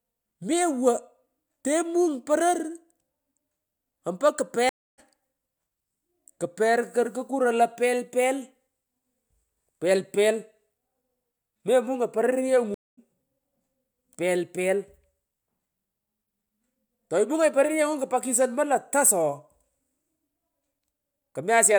mewo tetemung poror ompo kper kumung kper kor kukuroy lo pelpel naemungo pororyengu pel pel atoimungonyi pororyengu kpa kisori mot lo tas ooh kmi asuyech